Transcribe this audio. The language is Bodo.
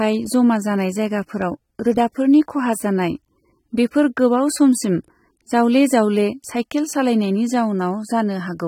जमा जानाय जायगाफोराव रोदाफोरनि खहा जानाय, बेफोर गोबाव समसिम जावले जावले सायखेल सालायनायनि जाउनाव जानो हागौ।